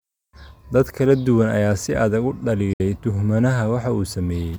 dad kala duwan ayaa si adag u dhaliilay tuhmanaha waxa uu sameeyay.